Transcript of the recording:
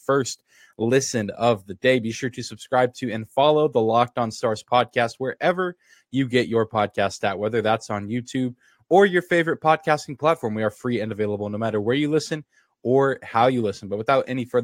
first listen of the day. Be sure to subscribe to and follow the Locked On Stars podcast wherever you get your podcast at, whether that's on YouTube or your favorite podcasting platform. We are free and available no matter where you listen or how you listen. But without any further